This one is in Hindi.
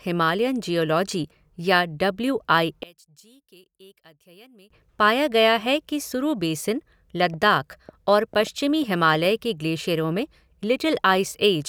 हिमालयन जियोलॉजी या डब्ल्यू आई एच जी के एक अध्ययन में पाया गया है कि सुरु बेसिन, लद्दाख और पश्चिमी हिमालय के ग्लेशियरों में लिटिल आइस एज,